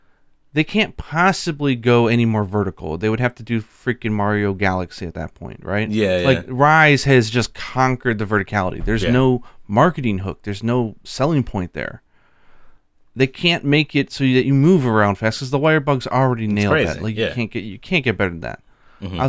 they can't possibly go any more vertical. They would have to do freaking Mario Galaxy at that point, right? Yeah. Like yeah. Rise has just conquered the verticality. There's yeah. no marketing hook. There's no selling point there. They can't make it so that you move around fast because the wire bugs already it's nailed crazy. that. Like yeah. you can't get you can't get better than that. Mm-hmm. I was